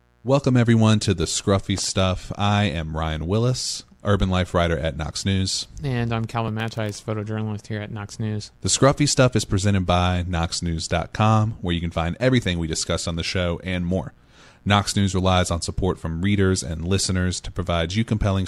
Welcome, everyone, to the Scruffy Stuff. I am Ryan Willis, urban life writer at Knox News. And I'm Calvin Mattheis, photojournalist here at Knox News. The Scruffy Stuff is presented by KnoxNews.com, where you can find everything we discuss on the show and more. Knox News relies on support from readers and listeners to provide you compelling